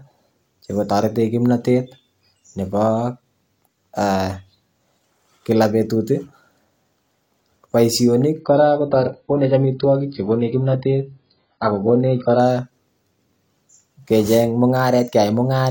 si kotoretech kimnotet nebo e kila betut. Boishoni kora kokonech amitwogik chekonech kimnotet, ako kokonech kora keyaai mungaret.